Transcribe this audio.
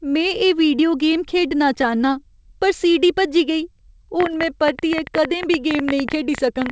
में एह् video game खेढना चाह्न्नां पर सीडी भज्जी गेई। हून में परतियै कदें बी गेम नेईं खेढी सकङ।